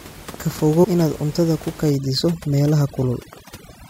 Ka fogow inaad cuntada ku kaydiso meelaha kulul.